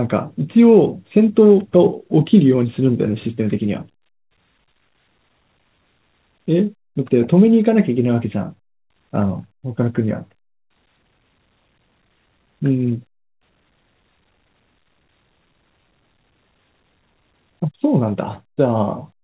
んか一応戦闘が起きるようにするんだよね、システム的には。えだって止めに行かなきゃいけないわけじゃん。あの、他の国は。うん。あ、そうなんだ。じゃあ、